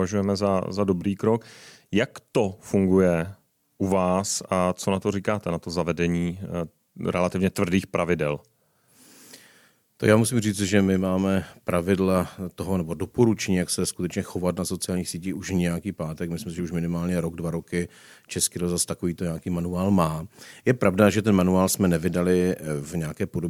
považujeme za, za dobrý krok. Jak to funguje u vás a co na to říkáte, na to zavedení relativně tvrdých pravidel. To já musím říct, že my máme pravidla toho, nebo doporučení, jak se skutečně chovat na sociálních sítích už nějaký pátek. Myslím že už minimálně rok, dva roky Český rozhlas takový to nějaký manuál má. Je pravda, že ten manuál jsme nevydali eh, v nějaké podobě,